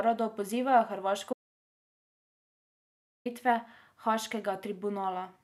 narodov pozivajo hrvaško ugotovitve haaškega tribunala.